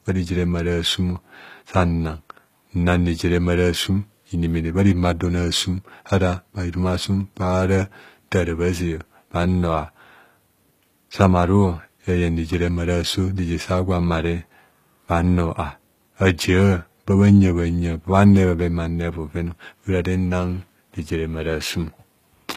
bha reje romane aasum bhano samara eyeng reje remane aso bhanyi samo bhano ajia bha bhanreb bhoven ora re nana reje remane aasum o